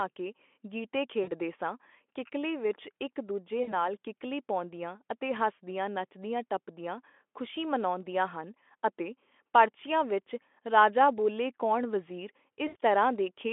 ਕੇ ਗੀਟੇ ਖੇਡਦੇ ਸਾਂ, ਕਿੱਕਲੀ ਵਿੱਚ ਇੱਕ ਦੂਜੇ ਨਾਲ ਕਿੱਕਲੀ ਪਾਉਂਦੀਆਂ ਅਤੇ ਹੱਸਦੀਆਂ ਨੱਚਦੀਆਂ ਟੱਪਦੀਆਂ ਖੁਸ਼ੀ ਮਨਾਉਂਦੀਆਂ ਹਨ ਅਤੇ ਪਰਚੀਆਂ ਵਿੱਚ ਰਾਜਾ ਬੋਲੇ ਕੌਣ ਵਜ਼ੀਰ, ਇਸ ਤਰ੍ਹਾਂ ਦੇ ਖੇਡ